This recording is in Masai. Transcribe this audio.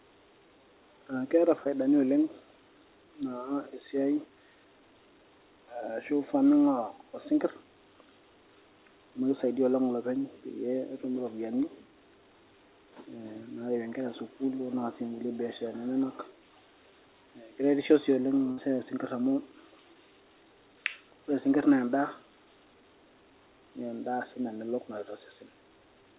aa keeta faidani oleng naa esiai ashu farming oosinkirr amu kisaidia oleng olopeny peyie etumi iropiyiani ee narewie inkera sukuul oonaasie inkulie biasharani enyenak keretisho sii oleng ena siai oosinkirr amu ore isinkirr naa endaa naa endaa sii namelok naret osesen.